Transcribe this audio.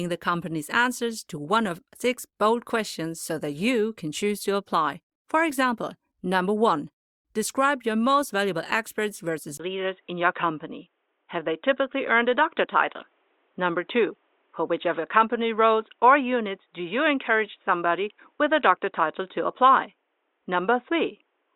the company's answers to one of six bold questions so that you can choose to apply. For example, number one, describe your most valuable experts versus leaders in your company. Have they typically earned a doctor title? Number two, for which of your company roles or units do you encourage somebody with a doctor title to apply? Number three,